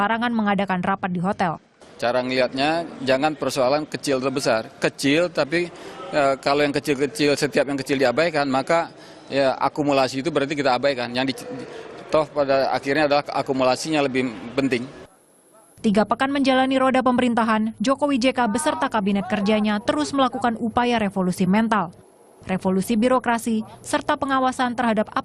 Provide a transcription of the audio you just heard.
larangan mengadakan rapat di hotel. Cara ngelihatnya jangan persoalan kecil terbesar, kecil tapi e, kalau yang kecil-kecil setiap yang kecil diabaikan maka ya akumulasi itu berarti kita abaikan. Yang di, toh pada akhirnya adalah akumulasinya lebih penting. Tiga pekan menjalani roda pemerintahan, Jokowi JK beserta kabinet kerjanya terus melakukan upaya revolusi mental, revolusi birokrasi, serta pengawasan terhadap